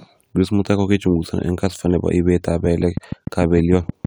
Grace Mutai kokokichunguzan eng kasfa nebo ibet tab kelek kap beliot.